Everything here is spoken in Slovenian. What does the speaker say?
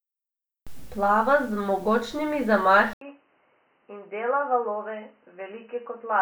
Plava z mogočnimi zamahi in dela valove, velike kot